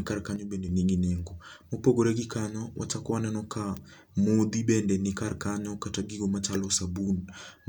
kar kanyo bende nigi nengo. Mopogore gi kanyo wachak waneno ka modhi bende ni kar kanyo kata gigo machalo sabun